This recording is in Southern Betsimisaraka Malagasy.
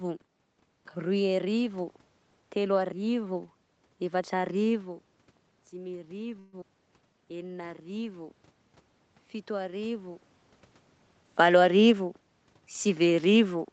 roiarivo, teloarivo, efatrarivo, dimiarivo, eninarivo, fitoarivo, valoarivo, siviarivo,